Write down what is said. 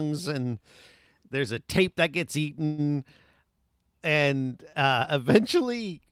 and there's a tape that gets eaten and uh eventually